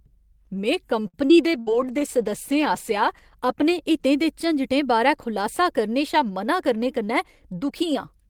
में कंपनी दे बोर्ड दे सदस्यें आसेआ अपने हितें दे झंजटें बारै खुलासा करने शा म'ना करने कन्नै दुखी आं